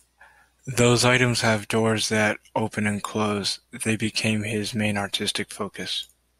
These items have doors that open and close; they became his main artistic focus.